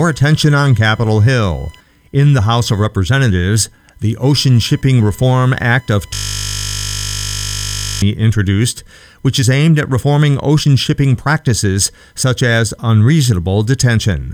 attention on Capitol Hill. In the House of Representatives, the Ocean Shipping Reform Act of introduced, which is aimed at reforming ocean shipping practices such as unreasonable detention.